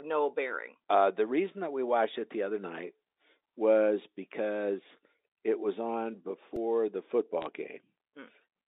no bearing. Uh, the reason that we watched it the other night was because it was on before the football game. Hmm.